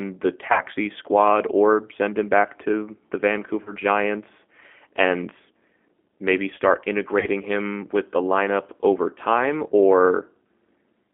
the taxi squad or send him back to the Vancouver Giants and maybe start integrating him with the lineup over time or